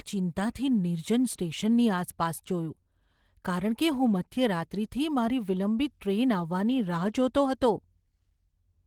ચિંતાથી નિર્જન સ્ટેશનની આસપાસ જોયું કારણ કે હું મધ્યરાત્રિથી મારી વિલંબિત ટ્રેન આવવાની રાહ જોતો હતો.